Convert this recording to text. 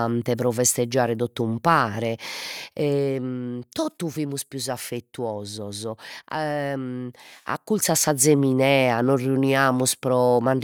pro festeggiare tot'umpare e totu fimus pius affettuosos, e acculzu a sa ziminea, nos reuniamus pro